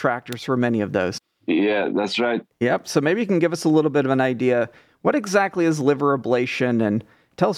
retractors for many of those. Yeah, that's right. Yep. So maybe you can give us a little bit of an idea. What exactly is liver ablation, and tell us